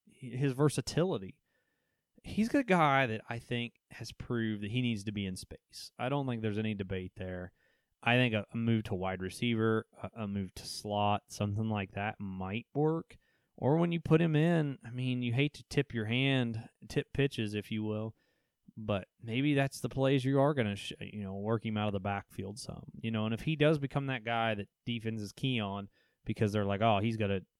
his versatility. He's a guy that I think has proved that he needs to be in space. I don't think there's any debate there. I think a, a move to wide receiver, a, a move to slot, something like that might work. Or when you put him in, I mean, you hate to tip your hand, tip pitches, if you will but maybe that's the plays you are going to, sh- you know, work him out of the backfield some, you know. And if he does become that guy that defense is key on because they're like, oh, he's got to,